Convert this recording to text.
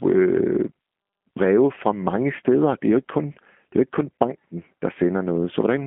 øh, breve fra mange steder. Det er jo ikke kun det er jo ikke kun banken, der sender noget. Så hvordan